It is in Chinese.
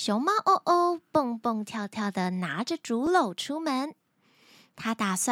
熊猫欧欧蹦蹦跳跳的拿着竹篓出门。他打